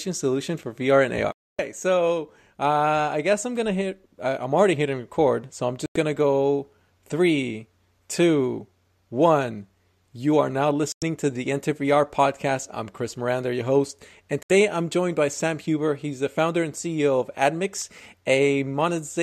solution for VR and AR. Okay, so uh, I guess I'm gonna hit. Uh, I'm already hitting record, so I'm just gonna go three, two, one. You are now listening to the Enter VR podcast. I'm Chris Miranda, your host, and today I'm joined by Sam Huber. He's the founder and CEO of Admix, a monetization.